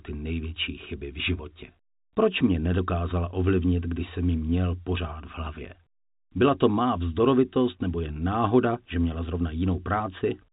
ty největší chyby v životě? Proč mě nedokázala ovlivnit, když jsem mi měl pořád v hlavě? Byla to má vzdorovitost nebo jen náhoda, že měla zrovna jinou práci?